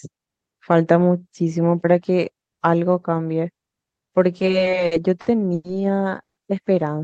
falta muchísimo para que algo cambie. Porque yo tenía esperanzas,